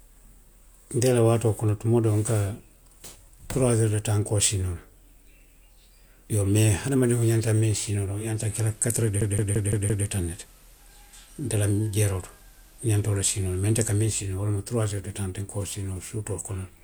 Nte la waatoo kono, tuma doo nka, turuwaaseeri de taŋ nka wo siinoo le. Iyoo mee hadamadiŋo ňanta miŋ siinoo la wo ňanta ke la katiriyeeri de taŋ ne ti. Nte la, hun, jeeroo to. I ňanta wo le siinoo la. Mee nte ka miŋ siinoo wo lemu turuwaaseeri de taŋ ti nte ka wo siinoo le. Suutoo fanaŋ.